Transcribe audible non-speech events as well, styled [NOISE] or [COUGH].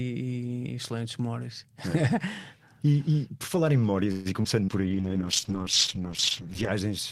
e excelentes memórias. É. [LAUGHS] E, e, por falar em memórias, e começando por aí, é? nós, nós, nós viagens